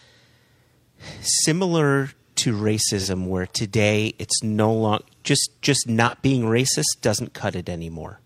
Similar to racism, where today it's no longer just just not being racist doesn't cut it anymore.